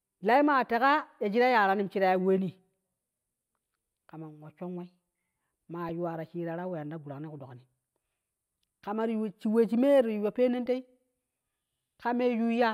lee ma te ka ya ni ta yarani yani ta ya weni kama weshon wei ma yuwa ta shii ta wa in eya e la gurang ni shi shi ku dokni kama ti we shii me ti yuyo pene no tei ka me yuya